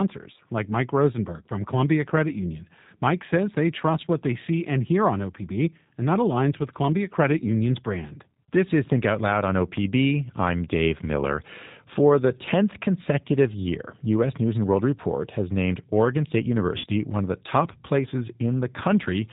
sponsors, like Mike Rosenberg from Columbia Credit Union. Mike says they trust what they see and hear on OPB, and that aligns with Columbia Credit Union's brand. This is Think Out Loud on OPB. I'm Dave Miller. For the 10th consecutive year, U.S. News and World Report has named Oregon State University one of the top places in the country